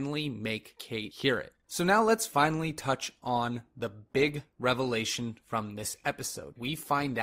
make Kate hear it. So now let's finally touch on the big revelation from this episode. We find